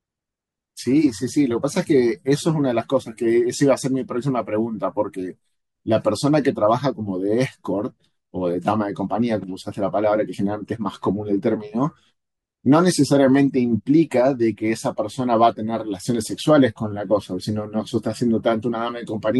sí, sí, sí, lo que pasa es que eso es una de las cosas que esa iba a ser mi próxima pregunta, porque la persona que trabaja como de escort o de dama de compañía, como usaste la palabra, que generalmente es más común el término, no necesariamente implica de que esa persona va a tener relaciones sexuales con la cosa, sino no se está haciendo tanto una dama de compañía,